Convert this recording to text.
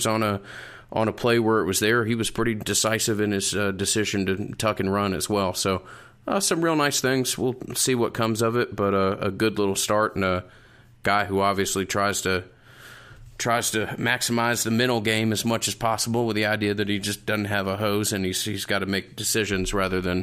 on a on a play where it was there, he was pretty decisive in his uh, decision to tuck and run as well. So uh, some real nice things. We'll see what comes of it, but uh, a good little start and a guy who obviously tries to tries to maximize the mental game as much as possible with the idea that he just doesn't have a hose and he's he's got to make decisions rather than